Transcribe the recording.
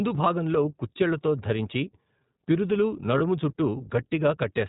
భాగంలో కుచ్చెళ్లతో ధరించి, పిరుదులు, నడుము చుట్టూ గట్టిగా కట్టేస్తారు.